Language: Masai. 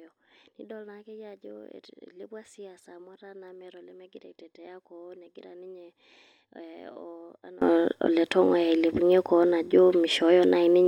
nidol naake yie ajo eilepua siasa amu etaa naa meeta olemegira aitetea keon, egira ninye enaa ole Tong'oyo ailepunye keon ajo mishooyo nai ninye